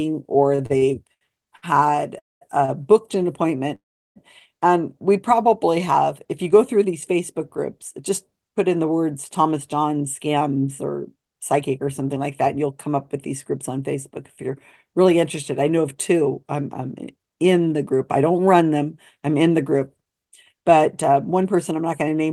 or they've had uh, booked an appointment. And we probably have, if you go through these Facebook groups, just put in the words Thomas John scams or psychic or something like that, and you'll come up with these groups on Facebook if you're really interested. I know of two. I'm, I'm in the group. I don't run them. I'm in the group, but uh, one person I'm not going to name